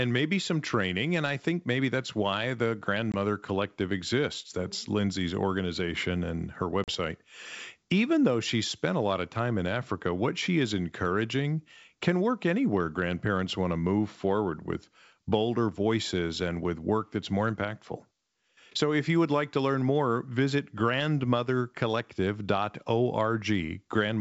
and maybe some training. And I think maybe that's why the Grandmother Collective exists. That's Lynsey's organization and her website even though she spent a lot of time in Africa, what she is encouraging can work anywhere grandparents want to move forward with bolder voices and with work that's more impactful. So if you would like to learn more, visit grandmothercollective.org,